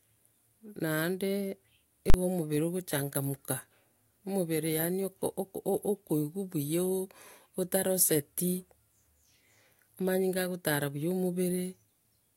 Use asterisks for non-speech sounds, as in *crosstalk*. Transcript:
*hesitation* naende igo omobere ogochangamka, omobere yaani, o- ok- ok- okoigwa buya otaroseti, amanyinga agotara buya omobere,